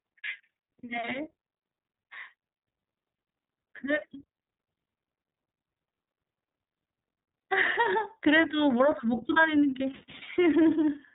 네. 그래, 그래도 뭐라도 먹고 다니는 게.